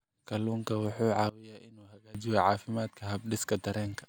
Kalluunku wuxuu caawiyaa inuu hagaajiyo caafimaadka habdhiska dareenka.